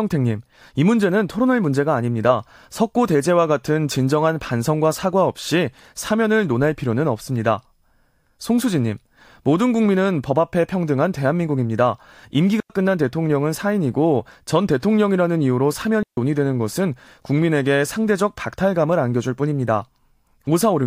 백경택님, 이 문제는 토론의 문제가 아닙니다. 석고 대제와 같은 진정한 반성과 사과 없이 사면을 논할 필요는 없습니다. 송수진님, 모든 국민은 법 앞에 평등한 대한민국입니다. 임기가 끝난 대통령은 사인이고 전 대통령이라는 이유로 사면이 논의되는 것은 국민에게 상대적 박탈감을 안겨줄 뿐입니다. 5456님,